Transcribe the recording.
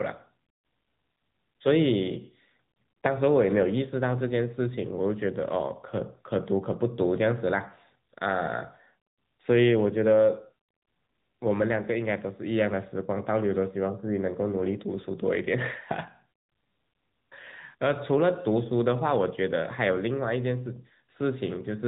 了。所以，当时候我也没有意识到这件事情，我就觉得哦，可可读可不读这样子啦，啊，所以我觉得我们两个应该都是一样的时光倒流，都希望自己能够努力读书多一点。而除了读书的话，我觉得还有另外一件事事情，就